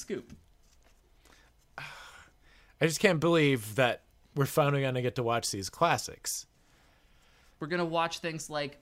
Scoop. I just can't believe that we're finally gonna get to watch these classics. We're gonna watch things like